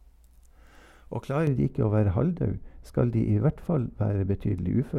Og klarer de ikke å være halvdau, skal de i hvert fall være betydelig